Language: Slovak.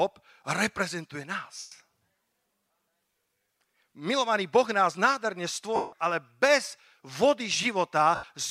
reprezentuje nás. Milovaný Boh nás nádherne stvoril, ale bez vody života